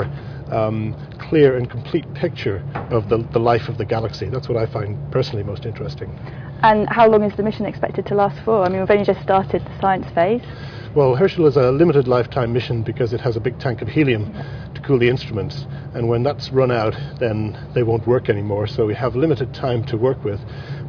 um, clear and complete picture of the, the life of the galaxy. That's what I find personally most interesting. And how long is the mission expected to last for? I mean, we've only just started the science phase. Well, Herschel is a limited lifetime mission because it has a big tank of helium to cool the instruments. And when that's run out, then they won't work anymore. So we have limited time to work with.